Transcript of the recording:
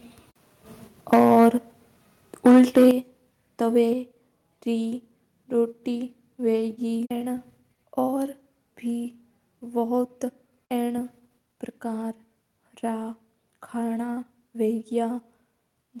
हैविंग और आव रै रोटी हांगी और गणी पार्कर रा खाना विगा